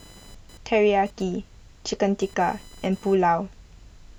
Teriyaki Chicken Tikka and Pulao